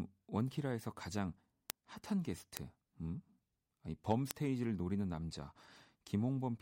원키라에서 가장 핫한 게스트, 음? 범 스테이지를 노리는 남자, 김홍범